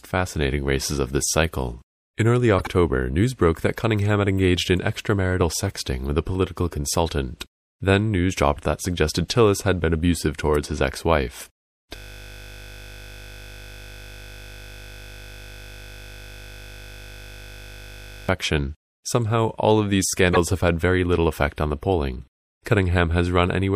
fascinating races of this cycle. In early October, news broke that Cunningham had engaged in extramarital sexting with a political consultant. Then news dropped that suggested Tillis had been abusive towards his ex wife. infection, Somehow, all of these scandals have had very little effect on the polling. Cunningham has run anywhere